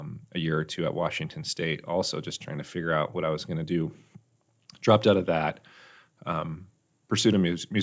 um, a year or two at Washington State, also just trying to figure out what I was going to do. Dropped out of that, um, pursued a mu-